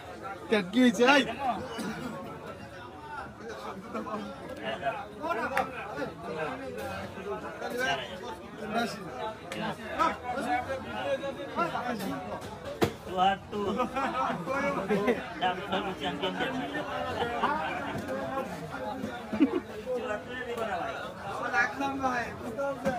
কি হয়েছে